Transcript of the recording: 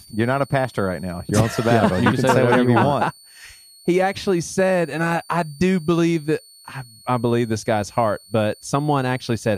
You're not a pastor right now. You're on sabbatical. you can say whatever you want. He actually said, and I, I do believe that I I believe this guy's heart, but someone actually said,